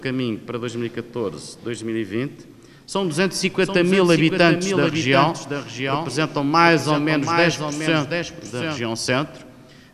caminho para 2014-2020 são 250 mil habitantes da região, representam mais ou menos 10% da região centro.